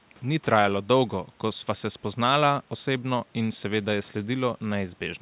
Ni trajalo dolgo, ko sva se spoznala osebno in seveda je sledilo neizbežno.